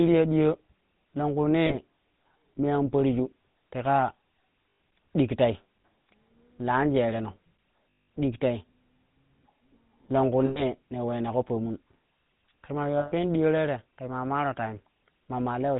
ti ya diya longkuunee me an pariju teka ya dig tei laam jereno, dig tei longkuunee ne uleenako paamun, ke maa yuula peen diya teere, ƙe maa maaro teim, ma maa lewo